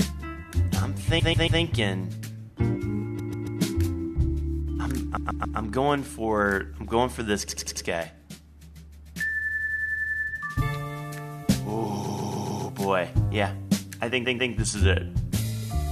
I'm thinking. I'm, I'm going for. I'm going for this guy. boy. Yeah. I think this is it.